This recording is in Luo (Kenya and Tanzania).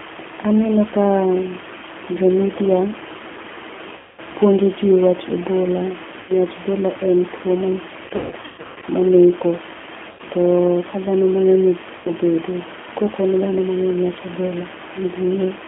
Aneno ka jo media puonjo jii e wach buola niwach buola en tuwo marach maneko to ka dhano mang'eny obedo, kapo ni dhano mang'eny oyudo buola to ging'e